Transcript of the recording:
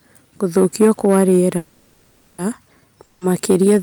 gũthũkio kwa rĩera, makĩria thĩinĩ wa